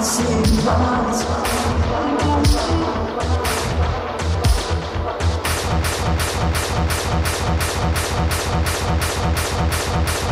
Come on.